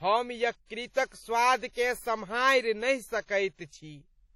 हम यकृतक स्वादकेँ सम्हारि नहि सकैत छी।